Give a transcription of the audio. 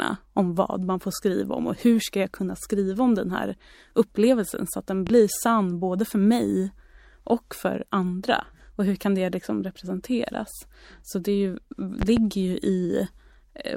om vad man får skriva om och hur ska jag kunna skriva om den här upplevelsen så att den blir sann både för mig och för andra. Och hur kan det liksom representeras? Så det ju, ligger ju i Eh,